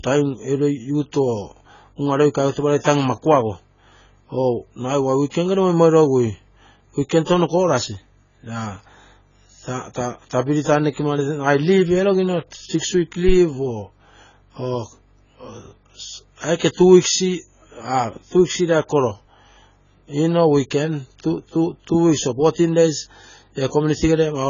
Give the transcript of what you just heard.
Egu roi unga kuitogarei time ama kuago nagai lopa weekend gere moimoirogigui weekend tono korasi nagai, leave erogino six week leave, two weeks igirai koro ino weekend, two weeks or fourteen days eecommunity gere mauropa